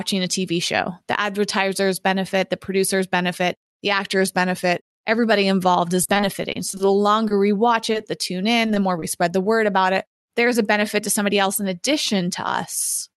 watching a TV show. The advertisers benefit, the producers benefit, the actors benefit, everybody involved is benefiting. So the longer we watch it, the tune in, the more we spread the word about it, there's a benefit to somebody else in addition to us.